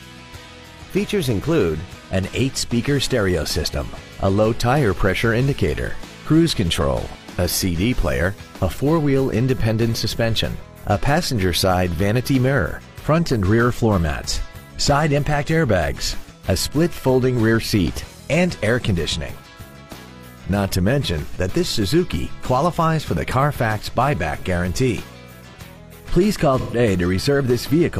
Features include an 8-speaker stereo system, a low tire pressure indicator, cruise control, a CD player, a four-wheel independent suspension, a passenger side vanity mirror, front and rear floor mats, side impact airbags, a split folding rear seat, and air conditioning. Not to mention that this Suzuki qualifies for the Carfax buyback guarantee. Please call today to reserve this vehicle